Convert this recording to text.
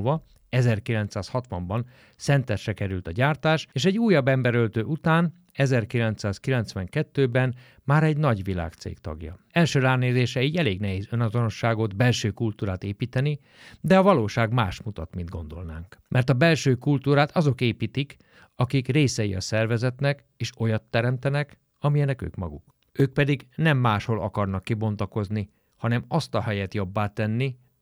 múlva, 1960-ban szentesre került a gyártás, és egy újabb emberöltő után 1992-ben már egy nagy világcég tagja. Első ránézése így elég nehéz önazonosságot, belső kultúrát építeni, de a valóság más mutat, mint gondolnánk. Mert a belső kultúrát azok építik, akik részei a szervezetnek, és olyat teremtenek, amilyenek ők maguk. Ők pedig nem máshol akarnak kibontakozni, hanem azt a helyet jobbá tenni,